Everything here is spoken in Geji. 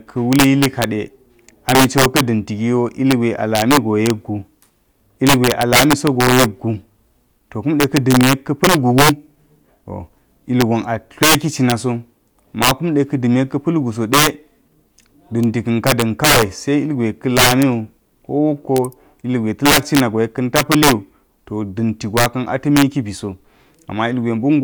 ka wul yilka de ami ciwo ka̱ da̱nti giwo ilgwe alami go yekgu, ilgwe a lami sogo yekgu. To kumɗe ka̱ da̱mi yek ka̱ pa̱l gu gu, to ilgon a tleki cina so ama kume ka̱ da̱mi yek ka̱ pa̱l gu so de da̱nka̱ ka da̱n kawai se ilgwe ka lamiwin, ko wokko ilgwe ta̱ lak cina wu ka ta pa̱liwu to da̱nti gwa ka̱n gwaka̱n atimi ki bi so. Ama ilgwe mbungo